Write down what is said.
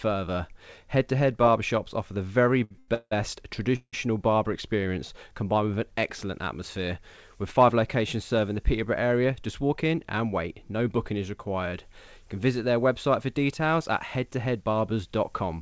further. Head to Head Barbershops offer the very best traditional barber experience combined with an excellent atmosphere. With five locations serving the Peterborough area, just walk in and wait. No booking is required. You can visit their website for details at headtoheadbarbers.com.